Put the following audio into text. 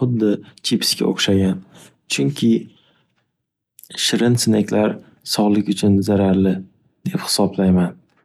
xuddi chipsga o'xshagan, chunki shirin sneklar sog'lik uchun zararli deb hisoblayman.